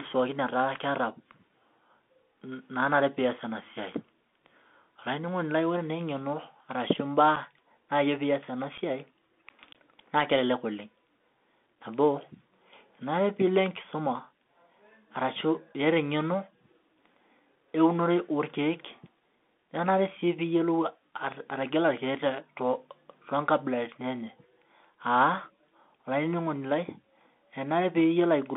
nanare pee eas ena siai ore naa eng'eno arashu mbaa nayieu pee eas ena siai naa kelelek oleng amu enare pee elo enkisuma ashu eyata eng'eno ewunore oo irkeek menare sii niyiolou ategela irkeek too nkabilaritin enye aa enare pee eyiolou aigroupa irkeek